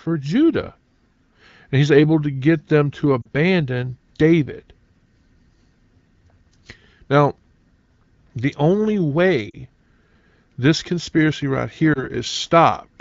for Judah, and he's able to get them to abandon David. Now, the only way this conspiracy right here is stopped